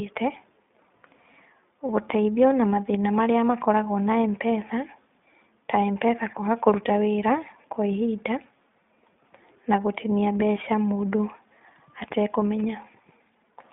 gũteithio na mathĩna marĩa makoragwo na MPESA, ta MPESA kwaga kũruta wĩra kwa ihinda na gũtinia mbeca mũndũ atekũmenya.